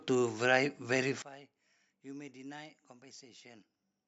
to verify you may denied compensation